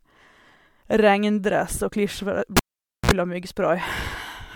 regndress og klissv full av myggspray